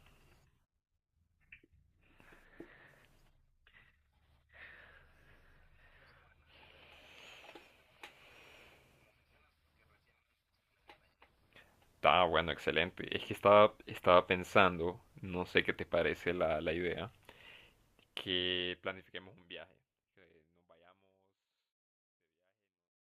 Ah, bueno, excelente. Es que estaba, estaba pensando, no sé qué te parece la, la idea. que planifiquemos un viaje, que nos vayamos de viaje, no